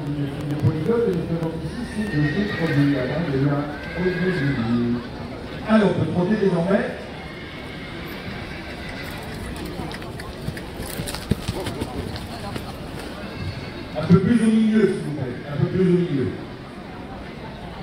diminution de polygone et nous présente ici ses dossiers produits à l'âge de la Alors on peut trotter désormais. Un peu plus au milieu, s'il vous plaît. Un peu plus au milieu.